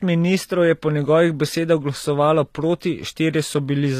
ministrov je po njegovih besedah glasovalo proti, štirje so bili